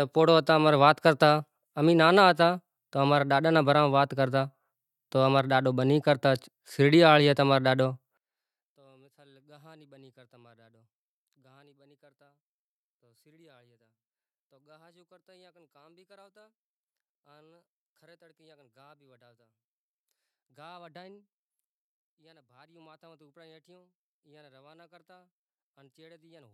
پوڑو ہتا اي وات کرتا, امی نانا ہتا تو امارا ڈاڈا نا بارا ما وات کرتا، تو امارا ڈاڈو بنی کرتا، سیڑھی آڑیت ہتا ہمارو ڈاڈو تو گاھ نی بنی کرتا ہمارو ڈاڈو، گاھ نی بنی کرتا، تو سیڑھی آڑیت ہتا۔ تو گاھ جو کرتا ،یا کن کام بی کراوتا ان کھڑے تڑپی اگن گاھ بی وڈھاوتا۔ گاھ وڈھائین، انے بھاری ماتھاو تو اپڑائی وٹھیوں۔ ای اینے روانہ کرتا، ان چیڑے ڈین